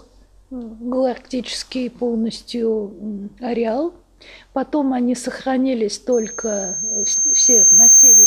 галактический полностью ареал. Потом они сохранились только в э, сев... на севере